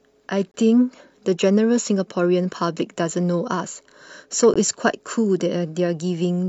I think the general Singaporean public doesn't know us so it's quite cool that they're there giving